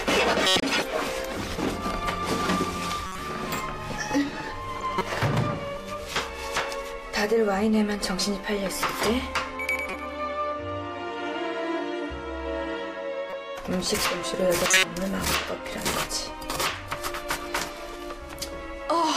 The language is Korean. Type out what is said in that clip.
다들 와인 에만 정신이 팔렸을 때 음식 솜씨로 여자가 얼마나 값이란 거지.